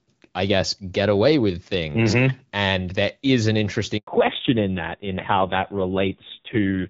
I guess, get away with things. Mm-hmm. And there is an interesting question in that, in how that relates to